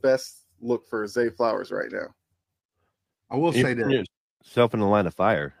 best look for Zay Flowers right now. I will say that self in the line of fire.